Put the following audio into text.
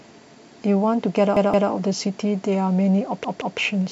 if you want to get out of the city there are many options